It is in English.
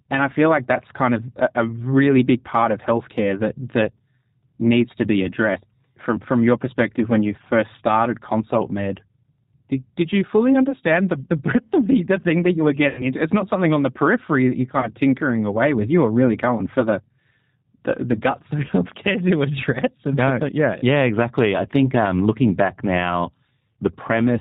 And I feel like that's kind of a, a really big part of healthcare that that needs to be addressed. From from your perspective, when you first started Consult Med, did, did you fully understand the, the breadth of the, the thing that you were getting into? It's not something on the periphery that you're kind of tinkering away with. You were really going for the the, the guts of healthcare to address. And no, so, yeah. Yeah, exactly. I think um, looking back now, the premise